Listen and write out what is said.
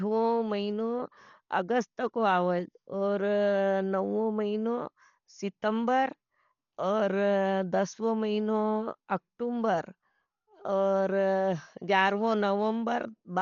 आठो मेनो अगस्त को आवज। और नवो मेनो सितंबर, और दस्वो मेनो अक्टुंबर, और ग्यारवो नवंबर,